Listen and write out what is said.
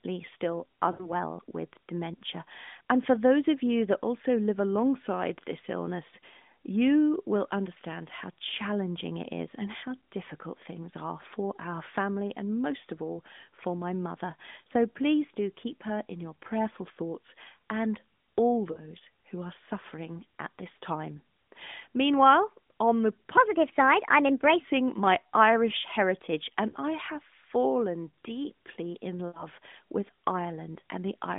still unwell with dementia. And for those of you that also live alongside this illness, you will understand how challenging it is and how difficult things are for our family and most of all for my mother. So please do keep her in your prayerful thoughts and all those who are suffering at this time. Meanwhile, on the positive side, I'm embracing my Irish heritage and I have fallen deeply in love with Ireland and the